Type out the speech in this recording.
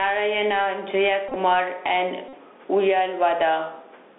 Narayana Jayakumar and Uyyalawada